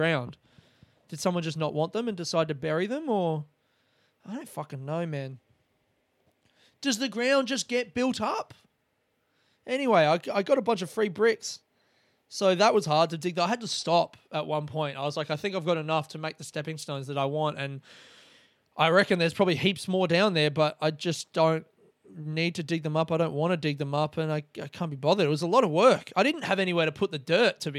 ground? Did someone just not want them and decide to bury them? Or, I don't fucking know, man. Does the ground just get built up? Anyway, I, I got a bunch of free bricks. So that was hard to dig. I had to stop at one point. I was like, I think I've got enough to make the stepping stones that I want. And I reckon there's probably heaps more down there, but I just don't need to dig them up. I don't want to dig them up, and I, I can't be bothered. It was a lot of work. I didn't have anywhere to put the dirt, to be